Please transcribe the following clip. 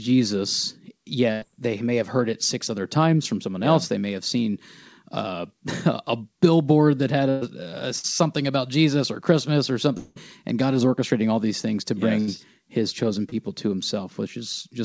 Jesus, yet they may have heard it six other times from someone yeah. else. They may have seen uh, a billboard that had a, a, something about Jesus or Christmas or something, and God is orchestrating all these things to bring yes. His chosen people to Himself, which is just